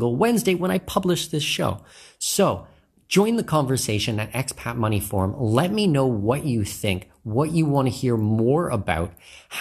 Wednesday when I publish this show. So join the conversation at Expat Money Forum. Let me know what you think, what you want to hear more about,